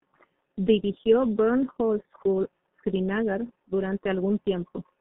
Dirigió Burn Hall School Srinagar durante algún tiempo.